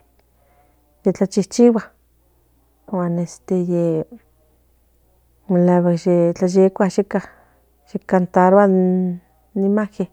chichigua yeka cantaría in imagen